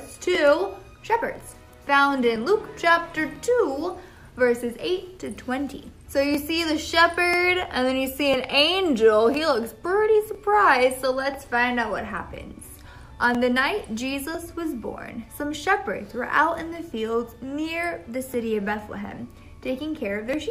to shepherds found in Luke chapter 2, verses 8 to 20. So you see the shepherd, and then you see an angel. He looks pretty surprised, so let's find out what happens. On the night Jesus was born, some shepherds were out in the fields near the city of Bethlehem, taking care of their